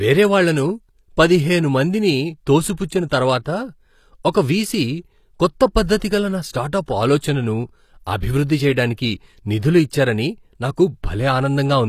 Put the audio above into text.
వేరేవాళ్ళను పదిహేను మందిని తోసిపుచ్చిన తర్వాత ఒక వీసీ కొత్త పద్ధతిగల నా స్టార్టప్ ఆలోచనను అభివృద్ధి చేయడానికి నిధులు ఇచ్చారని నాకు భలే ఆనందంగా